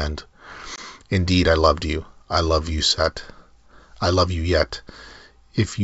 mend. Indeed, I loved you. I love you set. I love you yet. If